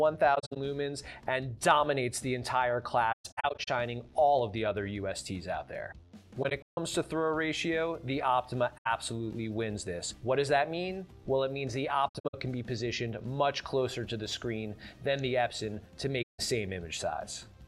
1000 lumens and dominates the entire class, outshining all of the other USTs out there. When it comes to throw ratio, the Optoma absolutely wins this. What does that mean? Well, it means the Optoma can be positioned much closer to the screen than the Epson to make same image size.